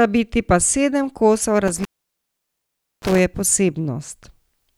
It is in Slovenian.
biti pa sedem kosov je posebnost.